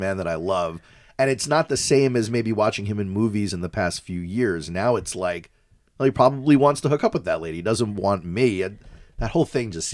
man that I love, and it's not the same as maybe watching him in movies in the past few years. Now it's like, well, he probably wants to hook up with that lady. He doesn't want me. And that whole thing just